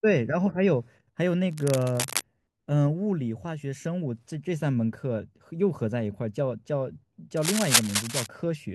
对，然后还有还有那个，嗯，物理、化学、生物这这三门课合又合在一块儿，叫叫叫另外一个名字叫科学。